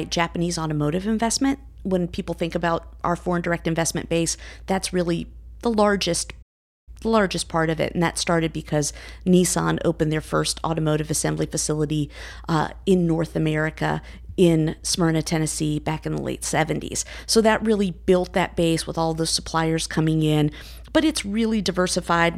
Japanese automotive investment. When people think about our foreign direct investment base, that's really the largest largest part of it, and that started because Nissan opened their first automotive assembly facility uh, in North America in Smyrna, Tennessee, back in the late 70s. So that really built that base with all the suppliers coming in but it's really diversified.